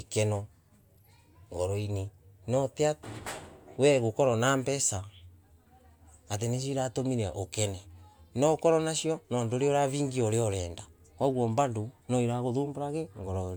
gakeno uhoroinay no tiati we gukorwe na mbeca ata nasio iratomire ukene, no ukorwe nasio no nduri uravingia uria urondo, koguo bado nwa irakothambora kaygora